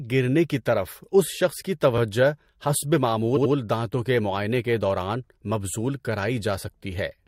گرنے کی طرف اس شخص کی توجہ حسب معمول دانتوں کے معائنے کے دوران مبذول کرائی جا سکتی ہے۔